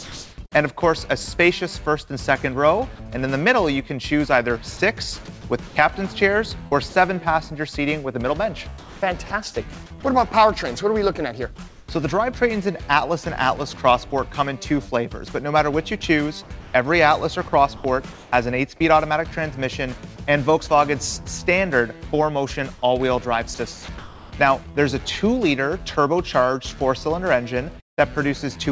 and of course a spacious first and second row. And in the middle, you can choose either six with captain's chairs or seven passenger seating with a middle bench. Fantastic. What about powertrains? What are we looking at here? So the drivetrains in Atlas and Atlas Cross Sport come in two flavors, but no matter which you choose, every Atlas or Cross Sport has an 8-speed automatic transmission and Volkswagen's standard 4MOTION all-wheel drive system. Now, there's a 2-liter turbocharged 4-cylinder engine that produces